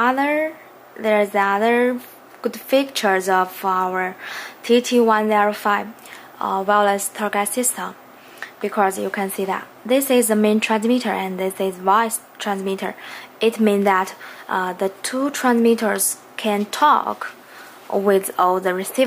other there is the other good features of our TT105 uh, wireless tour guide system because you can see that this is the main transmitter and this is voice transmitter it means that uh, the two transmitters can talk with all the